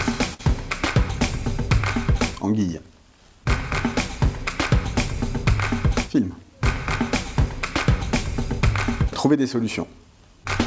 Anguille. Film trouver des solutions.